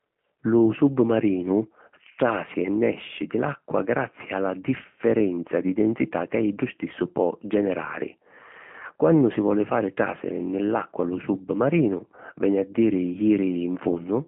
Lu submarinu trasi e nesci di l’acqua grazi a la differenza di densità ca iddu stissu po generari. Quannu si voli fari tràsiri nni l’acqua lu submarinu, veni a diri jiri in funnu,